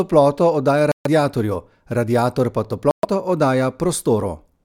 toploto oddaja radiatorju, radiator pa toploto oddaja prostoru.